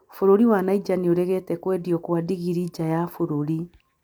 Bũrũri wa Niger nĩ ũregete kwendio kwa ndigiri nja ya bũrũri